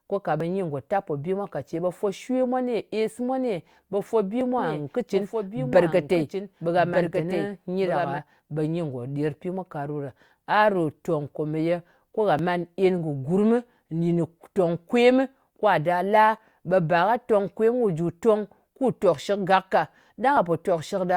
Ko ka ɓe nyi ngò tap pò bi mwa ka. Kò ce ɓe fwo shwe mwa ne, es mwa ne, ɓe fwo bi mwa kɨcɨn berkɨteiy. Ɓe gha man teni nyi ngò ɗir pi mwa ka ɗo ɗa. A ɗo tòng kòmèye ko gha man en kɨ gurmɨ nɗìn kɨ tòng kwemɨ, kwa da la, ɓe ba gha tong kwem ku jù tong ku tòkshɨk gak ka. Ɗang ghà pò tòkshɨ ɗa.